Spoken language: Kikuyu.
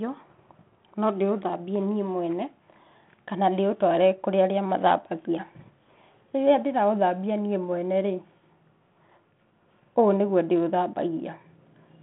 No ndĩũthambie niĩ mwene, kana ndĩũtware kũrĩ arĩa mathambagia. Rĩrĩa ndĩraũthambia niĩ mwene-rĩ, ũũ nĩguo ndĩũthambagia.